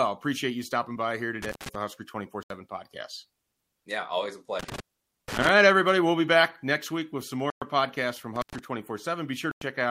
well. Appreciate you stopping by here today the Husker 24 7 podcast. Yeah, always a pleasure. right, everybody. We'll be back next week with some more podcasts from 24 7. Be sure to check